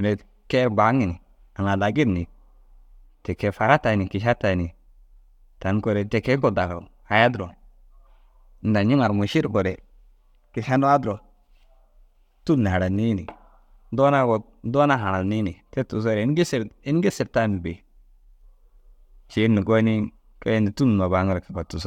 mire kee ru baaŋi ni aŋ alagin ni ti kee fara tayi ni kiša tayi ni. Tan kogoore te kee kogoo dagir haya duro. Inda nciŋa ru muši ru koore kiša nuwaa duro tûl na haranii ni doona wo doona haranii ni. Te tigisoore ini gêser ini gêser tame bêi. Cii na gonii keen tûl na baaŋire kege